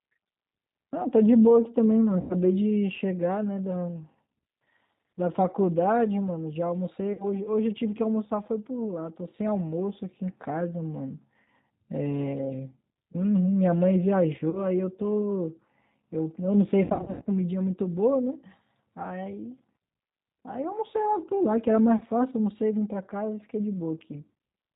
Ah, tô de boa aqui também, mano. Acabei de chegar, né, da, da faculdade, mano. Já almocei hoje. Hoje eu tive que almoçar, foi por lá. Tô sem almoço aqui em casa, mano. É... uhum, minha mãe viajou, aí eu tô. Eu, eu não sei fazer uma comidinha muito boa, né? Aí, aí eu almocei logo por lá, que era mais fácil. Almocei, vim pra casa e fiquei de boa aqui.